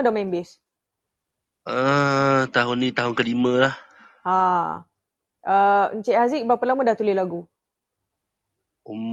dah main bass? Ah, uh, tahun ni tahun kelima lah. Ha. Uh, Encik Haziq berapa lama dah tulis lagu?